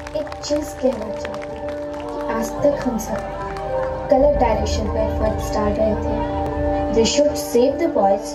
चीज़ कहना चाहती कि आज तक हम सब गलत डायरेक्शन पर एफर्ट्स स्टार रहे थे we should save the boys